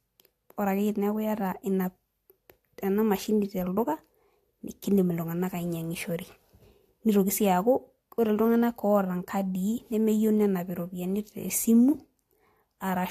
ore akeyie teneeku iyata ina ena mashini telduka kindim iltung'anak ainyiang'ishore nitoki sii aaku ore iltung'anak oota inkadii nemeyieu nenap iropiyiani te simu arashu